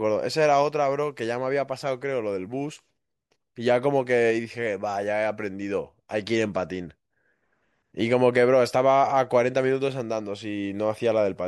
acuerdo. Esa era otra, bro, que ya me había pasado, creo, lo del bus. Y ya como que dije, va, ya he aprendido, hay que ir en patín. Y como que, bro, estaba a 40 minutos andando si no hacía la del